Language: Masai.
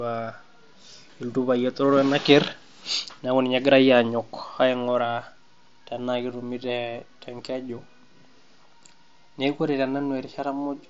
iltupai etororo ena kerr neeku ninye egirae anyok aing'uraa tenaa ketumi te tenkeju neeku ore te nanu erishata muj